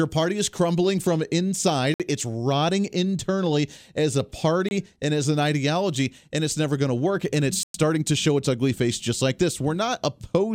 your party is crumbling from inside. It's rotting internally as a party and as an ideology, and it's never going to work. And it's starting to show its ugly face just like this. We're not opposing